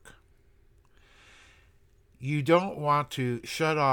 you don't want to shut off